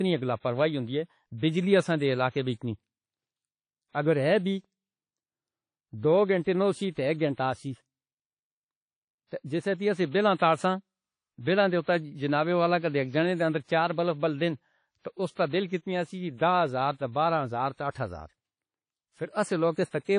کتنی لگا پراثر ہوندی ہے بجلی۔ ایسا علاقے میں اِتنی۔ اگر یہ بھی دو گھنٹے دی تو اک گھنٹہ سیٹ۔ جیسے کہ ایسے بنا تار سا بلا جناب والا دا ݙیکھ جانے۔ اندر چار بلب بلب دن تو اُس دا بل کتنا سی ہزار تو بارا ہزار تو آٹھ ہزار۔ پھر ایسے لوک دے